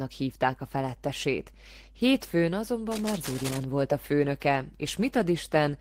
hívták a felettesét. Hétfőn azonban már Zurián volt a főnöke, és mit ad Isten,